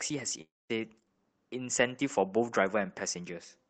has incentive for both driver and passengers